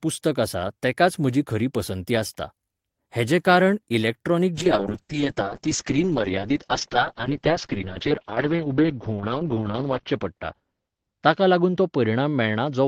पुस्तक आसा तेकाच म्हजी खरी पसंती आसता. हेजे कारण इलेक्ट्रोनीक जी आवृत्ती येता ती स्क्रीन मर्यादीत आसता आनी त्या स्क्रिनाचेर आडवे उबे घुंवडावन घुंवडावन वाचचें पडटा. ताका लागून तो परिणाम मेळना जो